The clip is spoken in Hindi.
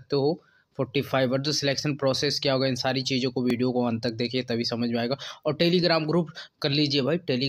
सकते हो फोर्टी फाइव और जो सिलेक्शन प्रोसेस क्या होगा इन सारी चीज़ों को वीडियो को अंत तक देखिए तभी समझ में आएगा और टेलीग्राम ग्रुप कर लीजिए भाई